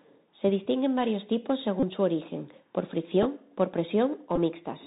Se distinguen varios tipos según su origen: por fricción, por presión o mixtas.